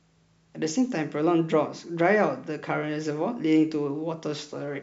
at the same time prolonged droughts dry out the current reservoir leading to water storage